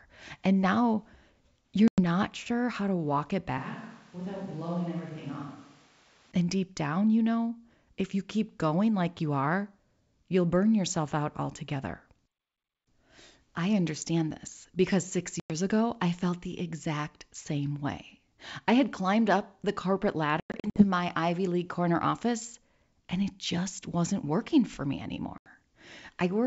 And now you're not sure how to walk it back without blowing everything up. And deep down, you know, if you keep going like you are, you'll burn yourself out altogether. I understand this because six years ago, I felt the exact same way. I had climbed up the corporate ladder into my Ivy League corner office, and it just wasn't working for me anymore. I worked